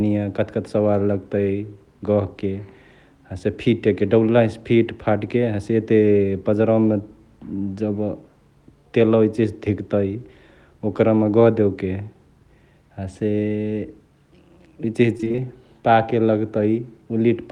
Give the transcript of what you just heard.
धनीय कथिकथी सवाद लगतै गहके हसे फिट्टेके डौलाहिंसे फिट्फाटके हसे एते पजरावामा जब तेलवा इचिहिच धिकतइ, ओकरमा गहदेवेके हसे इचिहिची पाके लगतई उलिटपालिट